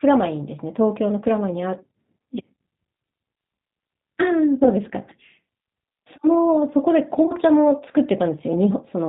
蔵前にですね、東京の蔵前にあ、あーそうですか。その、そこで紅茶も作ってたんですよ。日本、そ